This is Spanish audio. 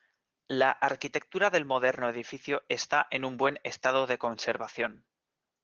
La arquitectura del moderno edificio está en un buen estado de conservación.